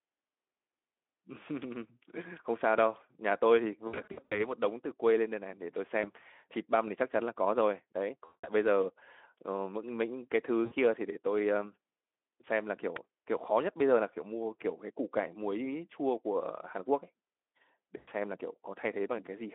không sao đâu nhà tôi thì vừa được tiếp tế một đống từ quê lên đây này để tôi xem thịt băm thì chắc chắn là có rồi đấy còn bây giờ ờ, những những cái thứ kia thì để tôi xem là kiểu kiểu khó nhất bây giờ là kiểu mua kiểu cái củ cải muối chua của Hàn Quốc ấy để xem là kiểu có thay thế bằng cái gì